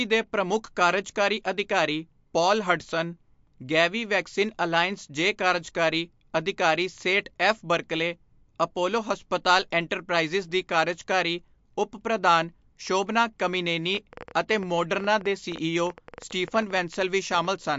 ਦੇ ਪ੍ਰਮੁੱਖ ਕਾਰਜਕਾਰੀ ਅਧਿਕਾਰੀ Paul Hudson, Gavi Vaccine Alliance ਜੇ ਕਾਰਜਕਾਰੀ ਅਧਿਕਾਰੀ ਸੇਠ ਐਫ ਬਰਕਲੇ, ਅਪੋਲੋ ਹਸਪਤਾਲ ਇੰਟਰਪ੍ਰਾਈਜ਼ ਦੀ ਕਾਰਜਕਾਰੀ ਉਪ ਪ੍ਰਧਾਨ ਸ਼ੋਭਨਾ ਕਮੀਨੇਨੀ ਅਤੇ ਮੋਡਰਨਾ ਦੇ ਸੀਈਓ ਸਟੀਫਨ ਵੈਂਸਲ ਵੀ ਸ਼ਾਮਿਲ ਸਨ।